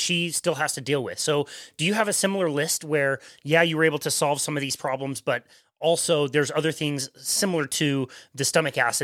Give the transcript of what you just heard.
she still has to deal with. So, do you have a similar list where, yeah, you were able to solve some of these problems, but also there's other things similar to the stomach acid